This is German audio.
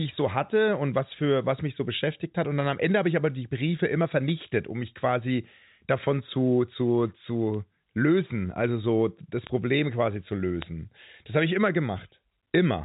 ich so hatte und was für was mich so beschäftigt hat. Und dann am Ende habe ich aber die Briefe immer vernichtet, um mich quasi davon zu zu zu lösen, also so das Problem quasi zu lösen. Das habe ich immer gemacht, immer.